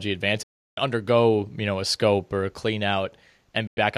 advances, undergo you know a scope or a clean out and back on